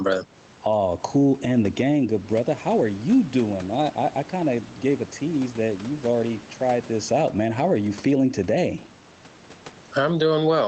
brother? Oh, cool. And the gang, good brother. How are you doing? I, I, I kind of gave a tease that you've already tried this out, man. How are you feeling today? I'm doing well.